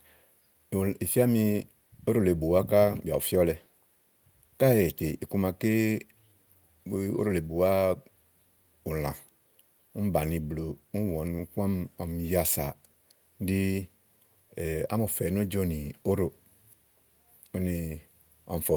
Ì fía ni óɖò lèe búwà ká bù fíɔlɛ. Káèe tè iku màa oɖò lèe bùwá bu, úlã a bàni úni wɔ̀ɔ nukuɔmi, ɔmi ya sà ɖi ámɔ̀fɛ nó jo nòóɖò. Úni ɔmi fè